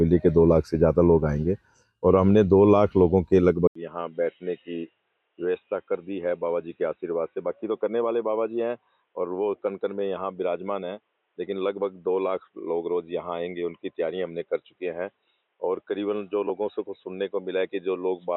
मिल रही है कि दो लाख से ज़्यादा लोग आएंगे और हमने दो लाख लोगों के लगभग यहाँ बैठने की व्यवस्था कर दी है बाबा जी के आशीर्वाद से बाकी तो करने वाले बाबा जी हैं और वो कन कन में यहाँ विराजमान हैं लेकिन लगभग दो लाख लोग रोज़ यहाँ आएंगे उनकी तैयारी हमने कर चुके हैं और करीबन जो लोगों से कुछ सुनने को मिला है कि जो लोग बाहर